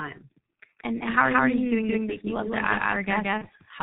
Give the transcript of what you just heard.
And how are you doing this week? We love to ask our guests,